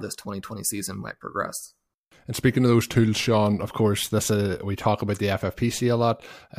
this 2020 season might progress. And speaking of those tools, Sean, of course, this uh, we talk about the FFPC a lot.